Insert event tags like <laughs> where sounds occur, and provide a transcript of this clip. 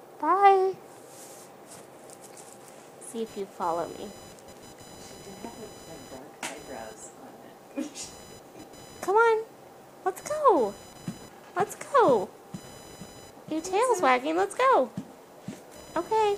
Bye. See if you follow me. <laughs> Come on. Let's go. Let's go. Your tail's wagging. Let's go. Okay,